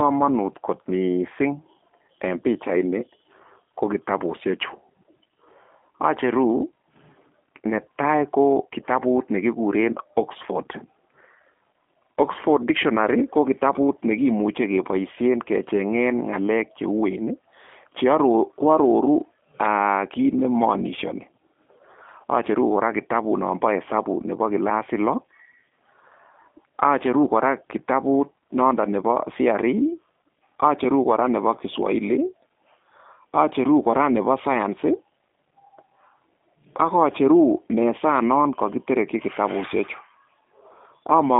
komonut kot mising en pichaini ko kitabushek chu acheru netai ko kitabut ne kikuren Oxford, Oxford dictionary ko kitabut nekimuche keboishen kecheng'en ng'alek che uwen, ko aroru kit ne maanishoni acheru kora kitabut nonbo hesabuk nonbo kilasit lo acheru kora kitabut nondon nebo CRE, acheru kora nebo Kiswahili, acheru kora nebo Science, ak acheru mesanon kokitereki kitabushek chu, among'u